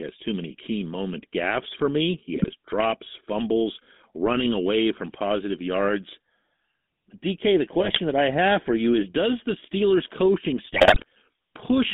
has too many key moment gaffes for me. He has drops, fumbles, running away from positive yards. DK, the question that I have for you is Does the Steelers coaching staff push